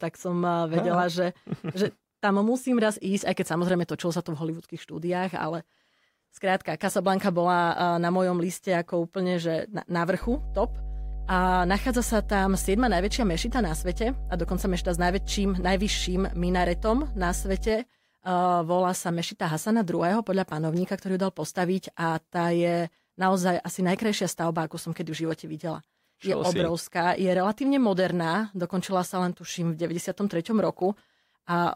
tak som eh, vedela, že, že tam musím raz ísť, aj keď samozrejme točilo sa to v hollywoodských štúdiách, ale skrátka, Casablanca bola na mojom liste ako úplne, že na, na vrchu, top. A nachádza sa tam 7. najväčšia mešita na svete a dokonca mešita s najväčším, najvyšším minaretom na svete. Uh, volá sa mešita Hasana II. podľa panovníka, ktorý ju dal postaviť a tá je naozaj asi najkrajšia stavba, ako som kedy v živote videla. Čo je si? obrovská, je relatívne moderná, dokončila sa len tuším v 93. roku a